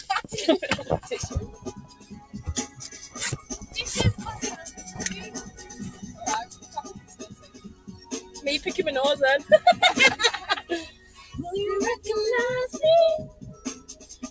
tissue. Me picking my nose then.